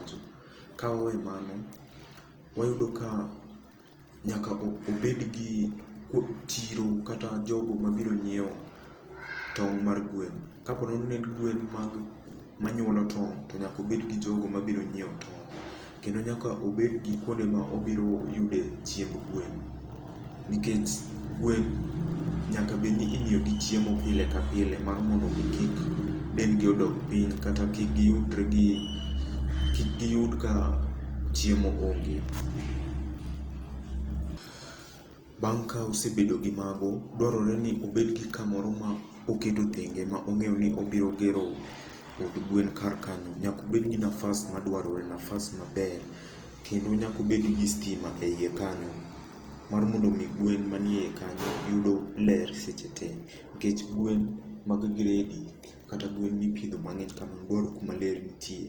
Ka wawe mano, wayudo ka nyaka obed gi chiro kata jogo ma biro nyiewo tong' mar gweno. Ka pore ni ne en gwen manyuolo tong' to nyaka obed gi jogo mabiro nyiewo ton'. Kendo nyaka obed gi kuonde ma obiro yude chiemb gwen nikech gwen nyaka bed ni imiyo gi chiemo pile ka pile mar mondo mi kik dendgi odog piny, kata kik giyudre gi, kik giyud ka chiemo onge. Bang' ka osebedo gi mago, dwarore ni obed gi kamoro ma oketo thenge ma ong'eyo ni obiro gero od gwen kar kanyo. Nyaka obed gi nafas madwarore, nafas maber. Kendo nyaka obed gi stima e iye kanyo. Mar mondo mi gwen manie kanyo yudo ler seche te. Nikech gwen mag gredi, kata gwen mipidho mang'eny kamano dwaro kuma ler nitie.